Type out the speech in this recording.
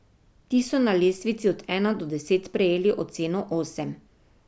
Ti so na lestvici od ena do deset prejeli oceno osem.